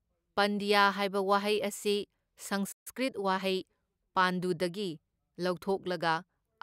ꯄꯥꯟꯗ꯭ꯌ ꯍꯥꯏꯕ ꯋꯥꯍꯩ ꯑꯁꯤ ꯁꯪꯁ꯭ꯀ꯭ꯔ꯭ꯤꯠ ꯋꯥꯍꯩ ꯄꯥꯟꯗꯨꯗꯒꯤ ꯂꯧꯊꯣꯛꯂꯒ